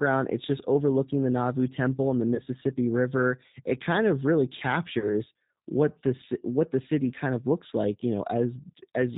background. It's just overlooking the Nauvoo Temple and the Mississippi River. It kind of really captures what the what the city kind of looks like, you know, as as